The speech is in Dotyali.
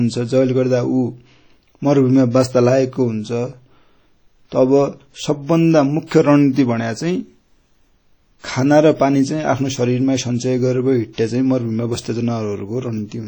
जै ले गर्दा उ मरभुमि माइ बच्ता लायक को हुन्छ । तब सबभन्दा मुख्य रणनिति भन्या चाइ खाना र पानि चाइ आफ्ना सरिर माइ सन्चय गरबटी हिट्या रणनिति